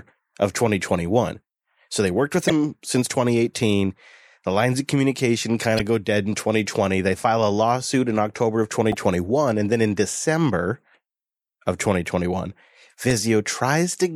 of 2021. So they worked with them since 2018. The lines of communication kind of go dead in 2020. They file a lawsuit in October of 2021. And then in December of 2021, Vizio tries to